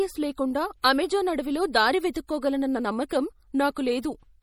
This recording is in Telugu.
లేకుండా అమెజాన్ అడవిలో దారి వెతుక్కోగలనన్న నమ్మకం నాకు లేదు.